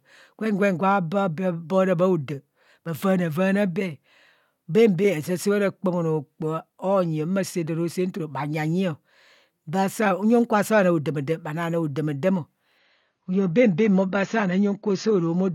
gwen gwen gwa bhabee hobo hora bee bhoada bha vaana vaana bee. Baan baan asaa saa bho ara kpam onro okpoho ma saa don anaosaa nturu bhanyanyio. nyang kwa saa bha naa odamadam maa nana odumadam, baamo bha saa bha naa nto soo ro mo